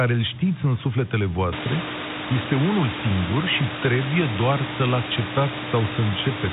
care îl știți în sufletele voastre este unul singur și trebuie doar să-l acceptați sau să începeți